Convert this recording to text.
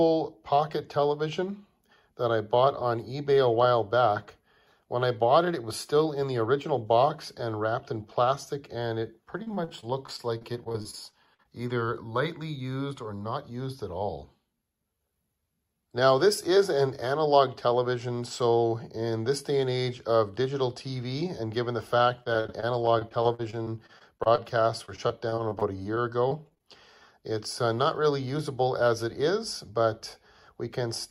pocket television that I bought on eBay a while back. When I bought it, it was still in the original box and wrapped in plastic and it pretty much looks like it was either lightly used or not used at all. Now this is an analog television, so in this day and age of digital TV and given the fact that analog television broadcasts were shut down about a year ago, it's uh, not really usable as it is, but we can